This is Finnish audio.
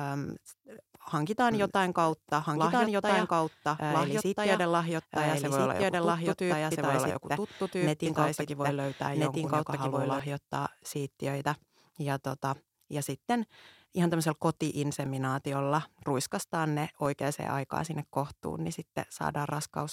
ähm, hankitaan jotain kautta lahjoittaja – eli siittiöiden lahjoittaja, se voi olla joku tuttu tyyppi tai sitten netin kauttakin voi löytää jonkun, joka haluaa lahjoittaa siittiöitä. Ja, tota, ja sitten ihan tämmöisellä kotiinseminaatiolla ruiskastaan ne oikeaan aikaan sinne kohtuun, niin sitten saadaan raskaus